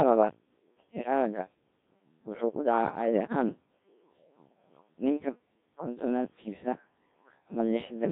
labaad ee aragga wuxuu caadi ahaan ku dhacaa ninka kontonaadkiisa ama